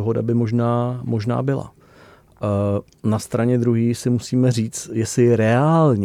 dohoda by možná, možná byla. Eh, na straně druhé si musíme říct, jestli reálně,